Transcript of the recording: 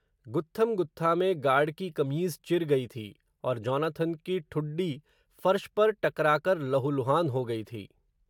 गुत्थम गुत्था में गार्ड की कमीज़ चिर गई थी, और जोनाथन की ठुड्डी फ़र्श पर टकराकर, लहुलुहान हो गई थी